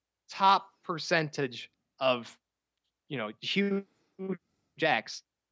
top percentage of you know huge jacks.